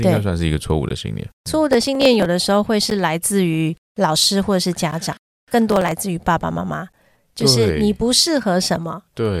应该算是一个错误的信念。错误的信念有的时候会是来自于老师或者是家长，更多来自于爸爸妈妈，就是你不适合什么？对，